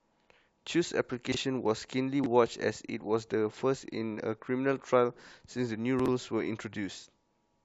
chew's application was keenly watched as IT was the first in A criminal trial since the new rules were introduced